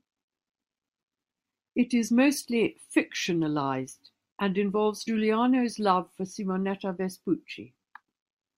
It is mostly fictionalized and involves Giuliano's love for Simonetta Vespucci.